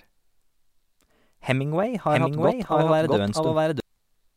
Hemingway har hatt godt av å være død en stund.